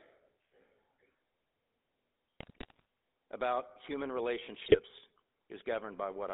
about human relationships is governed by what